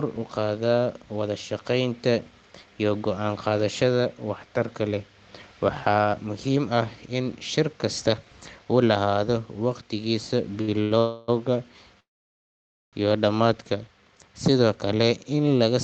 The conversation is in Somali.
u qaadaa wada shaqeynta iyo go’aan qaadashada waxtarka leh. Waxaa muhiim ah in shir kasta uu lahaado waqtigiisa bilowga iyo dhamaadka, sidoo kale in laga